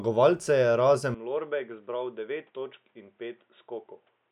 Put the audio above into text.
zmagovalce je Erazem Lorbek zbral devet točk in pet skokov.